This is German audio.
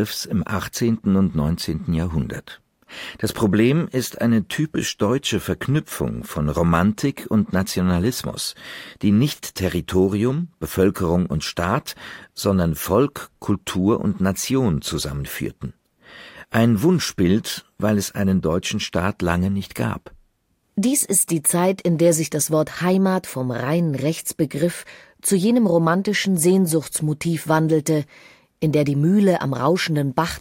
im 18. und 19. Jahrhundert. Das Problem ist eine typisch deutsche Verknüpfung von Romantik und Nationalismus, die nicht Territorium, Bevölkerung und Staat, sondern Volk, Kultur und Nation zusammenführten. Ein Wunschbild, weil es einen deutschen Staat lange nicht gab. Dies ist die Zeit, in der sich das Wort Heimat vom reinen Rechtsbegriff zu jenem romantischen Sehnsuchtsmotiv wandelte, in der die Mühle am rauschenden Bach